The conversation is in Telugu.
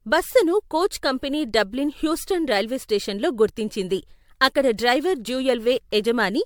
బస్సును coach company Dublin Houston railway స్టేషన్లో గుర్తించింది, అక్కడ డ్రైవర్ డ్యూయల్వే యజమాని